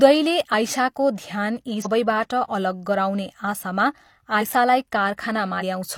उदयले आइसाको ध्यान यी सबैबाट अलग गराउने आशामा आइसालाई कारखानामा ल्याउँछ।